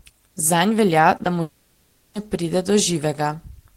Zanj velja, da mu ne pride do živega.